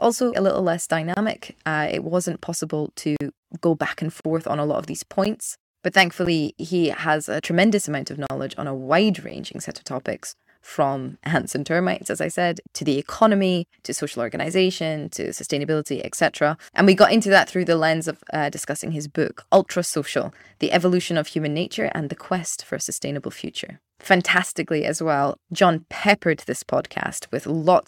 also a little less dynamic. Uh, it wasn't possible to go back and forth on a lot of these points, but thankfully, he has a tremendous amount of knowledge on a wide ranging set of topics, from ants and termites, as I said, to the economy, to social organization, to sustainability, etc. And we got into that through the lens of uh, discussing his book, Ultra Social The Evolution of Human Nature and the Quest for a Sustainable Future fantastically as well. John peppered this podcast with lots